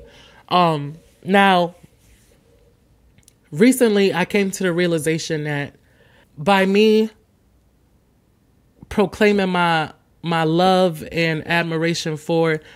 Um, now, recently I came to the realization that by me proclaiming my my love and admiration for